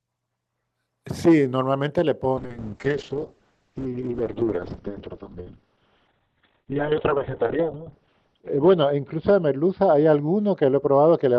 sí, normalmente le ponen queso y, y verduras dentro también. Y hay otro vegetariano. Eh, bueno, incluso de merluza hay alguno que lo he probado que le